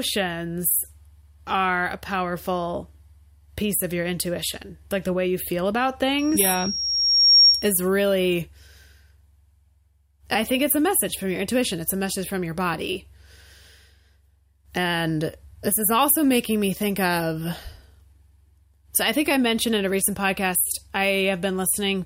emotions are a powerful piece of your intuition. Like the way you feel about things. Yeah. Is really I think it's a message from your intuition. It's a message from your body. And this is also making me think of so I think I mentioned in a recent podcast, I have been listening